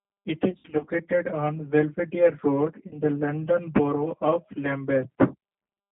It is located on Belvedere Road in the London Borough of Lambeth.